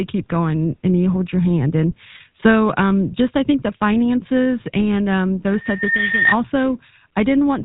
keep going, and He holds your hand. And so, um, just I think the finances and um, those types of things, and also I didn't want